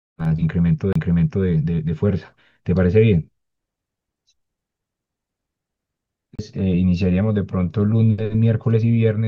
incremento de de- de fuerza. ¿Te parece bien? eh, iniciaríamos de pronto lunes, miércoles y viernes,